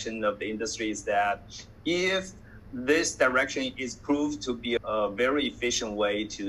of the industry is that if this direction is proved to be a very efficient way to